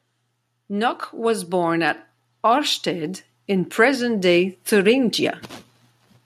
Nauck was born at Auerstedt in present-day Thuringia.